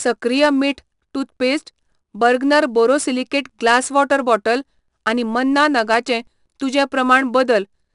सक्रिय मीठ toothpaste, Bergner borosilicate glass water bottle आनी मन्ना नगांचें तुजें प्रमाण बदल